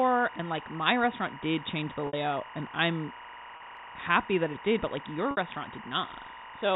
for and like my restaurant did change the layout and i'm happy that it did but like your restaurant did not so